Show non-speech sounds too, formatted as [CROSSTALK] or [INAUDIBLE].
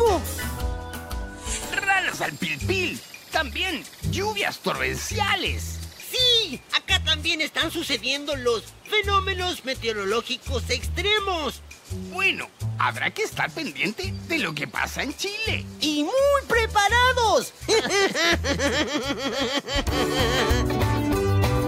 Ralas al pilpil. También lluvias torrenciales. Sí, acá también están sucediendo los fenómenos meteorológicos extremos. Bueno, habrá que estar pendiente de lo que pasa en Chile. Y muy preparados. [LAUGHS]